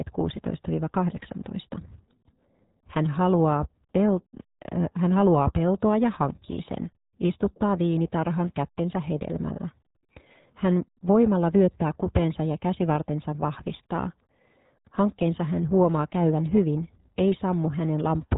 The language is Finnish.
16-18. Hän haluaa pel- hän haluaa peltoa ja hankkii sen. Istuttaa viinitarhan kättensä hedelmällä. Hän voimalla vyöttää kupensa ja käsivartensa vahvistaa. Hankkeensa hän huomaa käyvän hyvin, ei sammu hänen lampunsa